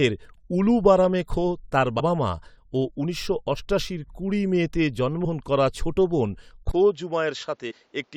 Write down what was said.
উলু বারামে খো তাঁর বাবা মা ও উনিশশো অষ্টাশির কুড়ি মেতে জন্মগ্রহণ করা ছোট বোন খো জুমাইয়ের সাথে একটি